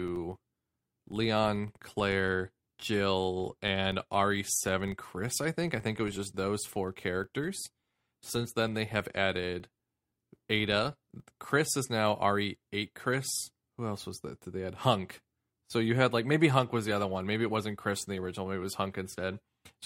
to Leon, Claire, Jill and RE7 Chris, I think. I think it was just those four characters. Since then, they have added Ada. Chris is now RE8 Chris. Who else was that? Did they add Hunk? So you had like maybe Hunk was the other one. Maybe it wasn't Chris in the original. Maybe it was Hunk instead.